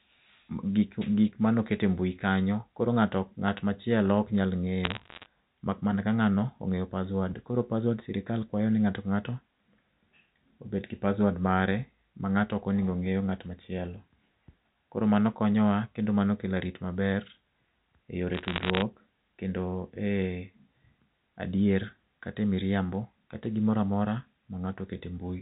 gik ma oket e mbui kanyo koro ng'ato ng'at machielo ok nyal ng'eyo mak mana ka ng'ano ong'eyo password. Koro password sirkal kwayo ni ng'ato ka ng'ato obed gi password mare ma ng'ato ok onego ng'eyo ng'at machielo. Koro mano konyowa kendo mano kelo arit maber eyore tudruok kendo e adier kata e miriambo kata e gimoro amora ma ng'ato oketo embui.